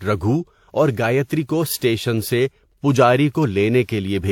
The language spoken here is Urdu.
رگھو اور گایتری کو اسٹیشن سے پجاری کو لینے کے لیے